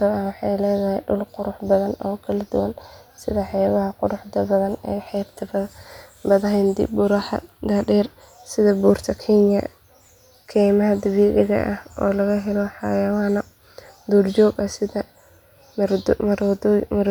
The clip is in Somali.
ah waxay leedahay dhul qurux badan oo kala duwan sida xeebaha quruxda badan ee xeebta badda hindiya buuraha dhaadheer sida buurta kenya keymaha dabiiciga ah oo laga helo xayawaanno duurjoog ah sida